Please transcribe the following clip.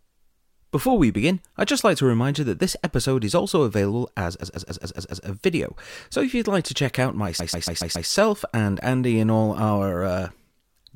Before we begin, I'd just like to remind you that this episode is also available as a video. So if you'd like to check out myself and Andy in all our uh,